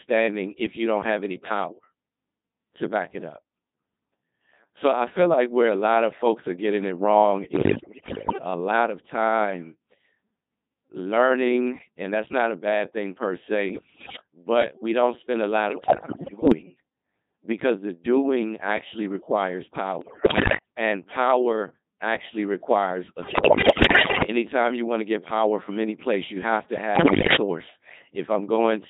understanding if you don't have any power to back it up? So I feel like where a lot of folks are getting it wrong is we spend a lot of time learning, and that's not a bad thing per se, but we don't spend a lot of time doing because the doing actually requires power, and power actually requires a source. Anytime you want to get power from any place, you have to have a source. If I'm going